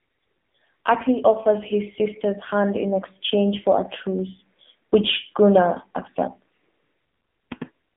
Atli offers his sister's hand in exchange for a truce, which Gunnar accepts.